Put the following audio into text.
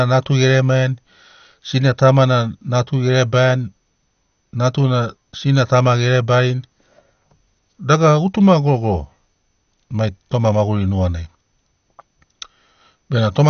natu ge lemaiani sina tama na nature ge lebarini natu na sina tama ge lebarini dagara gutuma gorogoro mai toma maguri nuganai. Benamo toma